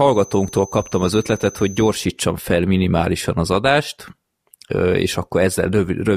hallgatónktól kaptam az ötletet, hogy gyorsítsam fel minimálisan az adást, és akkor ezzel